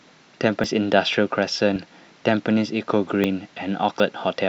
Tampines Industrial Crescent Tampines Eco Green and Oxford Hotel